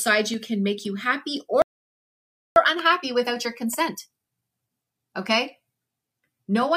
outside you can make you happy or unhappy without your consent. Okay? No one